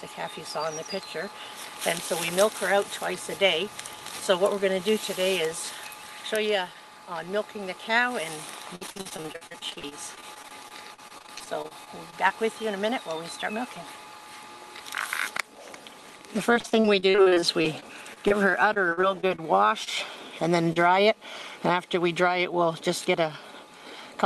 the calf you saw in the picture. And so we milk her out twice a day. So what we're gonna do today is show you on milking the cow and making some different cheese. So we'll be back with you in a minute while we start milking. The first thing we do is we give her udder a real good wash and then dry it. And after we dry it, we'll just get a